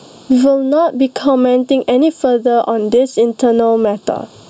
we will not be commenting any further on this internal matter